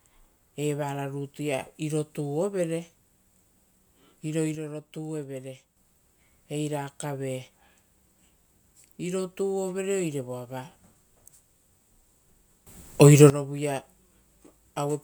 evara rutuia iro tuovere, iroiro tuevere eira akave. Iro tuovere oire voava oirorovuia aue